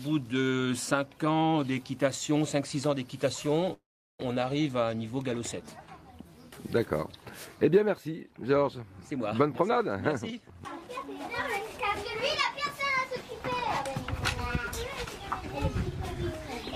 bout de 5 ans d'équitation, 5-6 ans d'équitation, on arrive à un niveau galop 7. D'accord. Eh bien, merci, Georges. C'est moi. Bonne promenade. Merci.